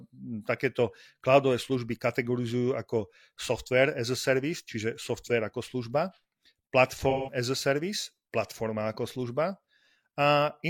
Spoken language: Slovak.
takéto cloudové služby kategorizujú ako software as a service, čiže software ako služba, platform as a service, platforma ako služba a